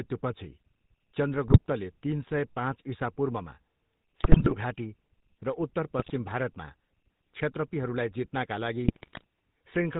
मृत्युपछि, चन्द्रगुप्तले तिन सय, पाँच इसापूर्वमा सिन्धु घाटी र उत्तर पश्चिम भारतमा क्षत्रपीहरूलाई जित्नाका लागि